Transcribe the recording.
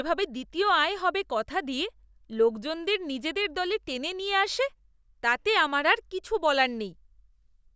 যেভাবে দ্বিতীয় আয় হবে কথা দিয়ে লোকদের নিজদের দলে টেনে নিয়ে আসে তাতে আমার আর কিছু বলার নেই!